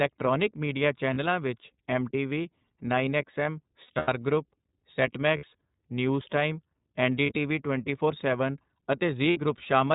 electronic media ਚੈਨਲਾਂ ਵਿੱਚ MTV, nine XM, Star group, Set Max, News Time, NDTV twenty four seven ਅਤੇ Zee group ਸ਼ਾਮਲ